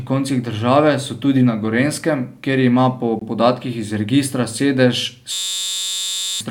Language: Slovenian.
koncih države, so tudi na Gorenjskem, kjer ima po podatkih iz registra sedež